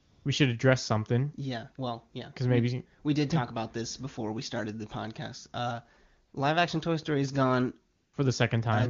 we should address something. Yeah. Well, yeah. Because maybe we, we, did talk about this before we started the podcast. Uh, live action Toy Story is gone for the second time